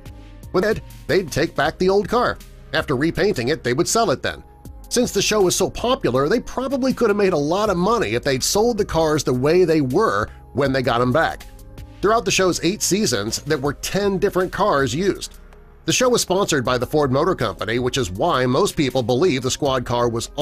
When did, they'd take back the old car. After repainting it, they would sell it then. Since the show was so popular, they probably could have made a lot of money if they'd sold the cars the way they were when they got them back. Throughout the show's eight seasons, there were 10 different cars used. The show was sponsored by the Ford Motor Company, which is why most people believe the squad car was